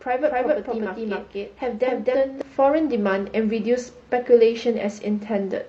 private property market have dampened foreign demand and reduce speculation as intended